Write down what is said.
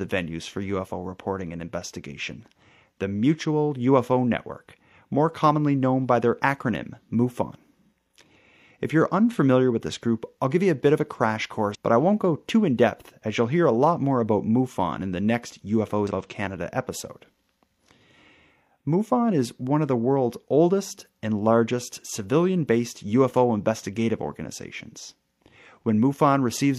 the venues for UFO reporting and investigation the Mutual UFO Network, more commonly known by their acronym, MUFON. If you're unfamiliar with this group, I'll give you a bit of a crash course, but I won't go too in depth as you'll hear a lot more about MUFON in the next UFOs Above Canada episode. MUFON is one of the world's oldest and largest civilian based UFO investigative organizations. When MUFON receives